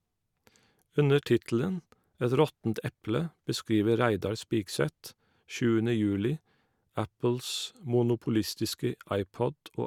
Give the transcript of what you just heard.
Under tittelen «Et råttent eple» beskriver Reidar Spigseth 7. juli Apples monopolistiske iPod-